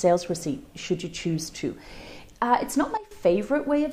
sales receipt, should you choose to. Uh, it's not my favorite way of